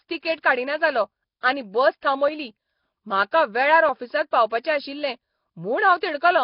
Ticket काडीना जालो, आनी बस थांबयली. म्हाका वेळार ऑफिसांत पावपाचें आशिल्ले म्हूण हांव तिडकलो.